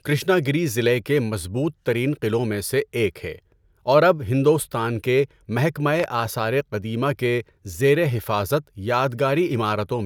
کرشنا گری ضلع کے مضبوط ترین قلعوں میں سے ایک ہے اور اب ہندوستان کے محکمۂ آثارِ قدیمہ کے زیر حفاظت یادگاری عمارتوں